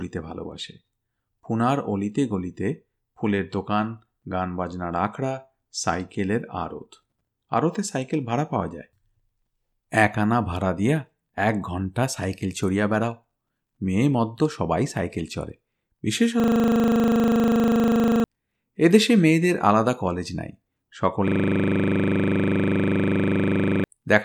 চড়িতে ভালোবাসে ফুনার অলিতে গলিতে ফুলের দোকান গান বাজনার আখড়া সাইকেলের আড়ত আড়তে সাইকেল ভাড়া পাওয়া যায় এক আনা ভাড়া দিয়া এক ঘন্টা সাইকেল চড়িয়া বেড়াও মেয়ে মদ্য সবাই সাইকেল চড়ে বিশেষত এদেশে মেয়েদের আলাদা কলেজ নাই সকলে দেখা